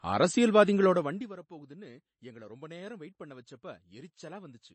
அரசியல்வாதிங்களோட வண்டி வரப்போகுதுனு எங்கள ரொம்ப நேரம் வெயிட் பண்ண வச்சப்ப எரிச்சலா வந்துச்சு.